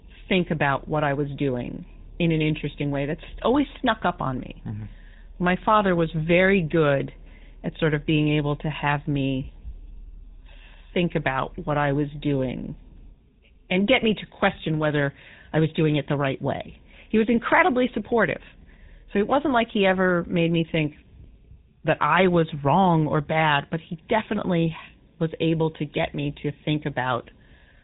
think about what I was doing in an interesting way that's always snuck up on me. Mm-hmm. My father was very good at sort of being able to have me think about what I was doing and get me to question whether I was doing it the right way. He was incredibly supportive. So it wasn't like he ever made me think that I was wrong or bad, but he definitely was able to get me to think about